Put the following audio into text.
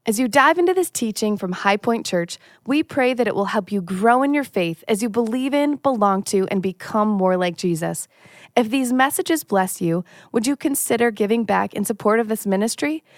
As you dive into this teaching from High Point Church, we pray that it will help you grow in your faith as you believe in, belong to, and become more like Jesus. If these messages bless you, would you consider giving back in support of this ministry?